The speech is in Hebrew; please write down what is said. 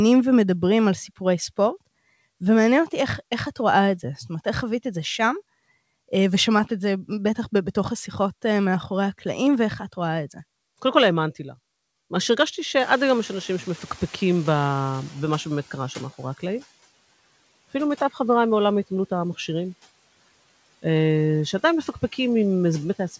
ומדברים על סיפורי ספורט, ומעניין אותי איך, איך את רואה את זה. זאת אומרת, איך חווית את זה שם, אה, ושמעת את זה בטח בתוך השיחות אה, מאחורי הקלעים, ואיך את רואה את זה. קודם כל האמנתי לה. מה שהרגשתי שעד היום יש אנשים שמפקפקים במה שבאמת קרה שם מאחורי הקלעים. אפילו מיטב חבריי מעולם התעמלות המכשירים. אה, שעדיין מפקפקים אם זה באמת היה